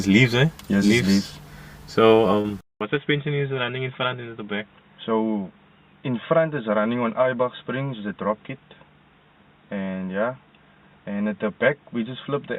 It's leaves, eh? Yes, leaves. leaves. So um, what suspension is running in front and at the back? So in front is running on Eibach springs, the a drop kit, and yeah, and at the back we just flip the axle.